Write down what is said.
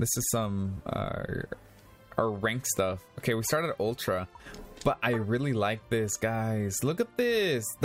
This is some, uh, our rank stuff. Okay, we started Ultra, but I really like this, guys. Look at this, the